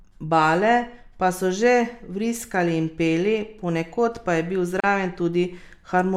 bale pa so že vriskali in peli, ponekod pa je bil zraven tudi